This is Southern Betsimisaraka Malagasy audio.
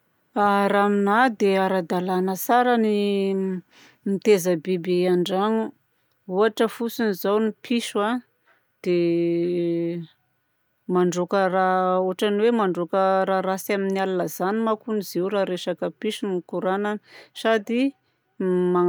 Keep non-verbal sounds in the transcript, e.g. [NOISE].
Raha aminahy dia ara-dalàna tsara ny mitaiza biby an-dragno. Ohatra fotsiny zao ny piso a dia [HESITATION] mandroaka raha, ohatra ny hoe mandroaka raha amin'ny aligna zany manko hono izy io raha resaka piso no ikoragnana, sady